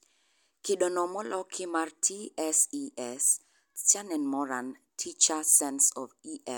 Kido no moloki mar TSES( Tschannen - Moran � s Teacher Sense of